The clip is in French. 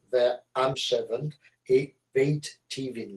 vers Amsterdamscheveld et Weiteveen.